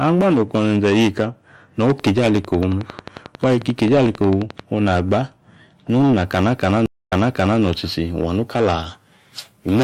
no ko ize̱nze yeka no̱ ikeje ali kofu me wa yeka ikeje ali kofu ona gba inakana kana, notsitsi wanu kala imu